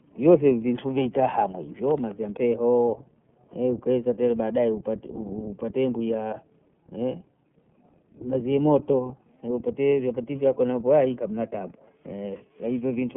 Vyose vintu vitahamu hivyo, maziha mpeho, aukauzetele badae upate mbuya, maziha moto, upate vyapati vyako navyo waika hamna tabu, na hivyo vintu